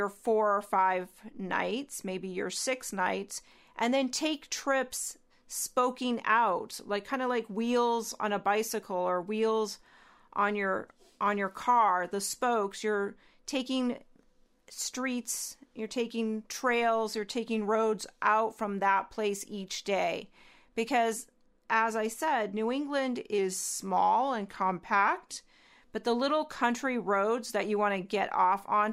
four or five nights, maybe your six nights, and then take trips spoking out, like kind of like wheels on a bicycle or wheels on your on your car, the spokes, you're taking streets, you're taking trails, you're taking roads out from that place each day. Because as I said, New England is small and compact, but the little country roads that you want to get off